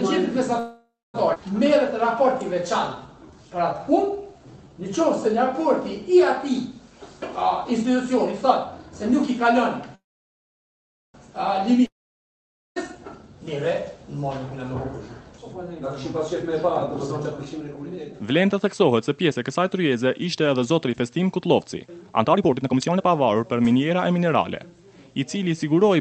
gjithë të mesatorja, merët raporti veçanë për atë punë, Në qovë se një raporti i ati institucioni thotë se nuk i kalon limitit njëve në mojnë në më kërë. Vlen të theksohet se pjese kësaj të rjeze ishte edhe zotri festim Kutlovci, antar i bordit në Komisionin e Pavarur për Minjera e Minerale, i cili siguroi